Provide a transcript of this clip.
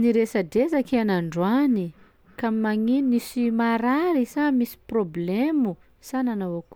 niresadresaka iha nandroany! Ka magnino? Nisy marary sa misy problemo? Sa nanao